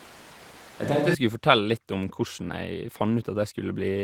Jeg tenkte jeg skulle fortelle litt om kossen jeg fant ut at jeg skulle bli